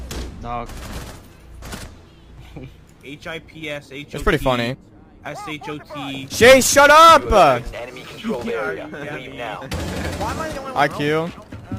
Dog. H-I-P-S-H-O-T. It's pretty funny. S-H-O-T. Shay, shut up! Enemy controlled area. Leave now. IQ.